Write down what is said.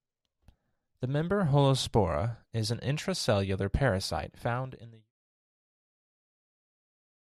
The member "Holospora" is an intracellular parasite found in the unicellular protozoa "Paramecium".